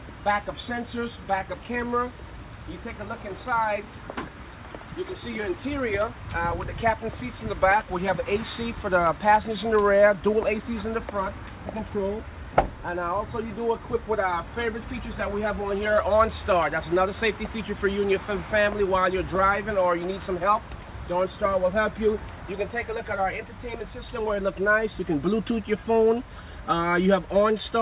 backup sensors, backup camera, you take a look inside, you can see your interior uh, with the captain seats in the back, we have AC for the passengers in the rear, dual ACs in the front, the control, and uh, also you do equip with our favorite features that we have on here, OnStar. That's another safety feature for you and your family while you're driving or you need some help. OnStar will help you. You can take a look at our entertainment system where it looks nice. You can Bluetooth your phone. Uh, you have OnStar